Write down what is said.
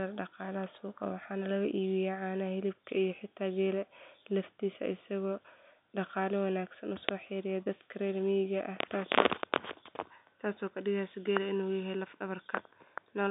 dhaqaalaha suuqa waxaana laga iibiyaa caanaha hilibka iyo xitaa geela laftiisa isagoo dhaqaale wanaagsan u soo xareeya dadka reer miyiga ah taasoo ka dhigaysa geelu in uu yahay laf dhabarta